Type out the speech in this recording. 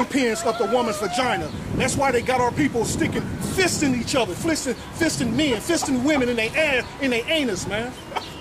pins up the woman's vagina. That's why they got our people sticking, fisting each other, fisting, fisting men, fisting women in their ass, in their anus, man.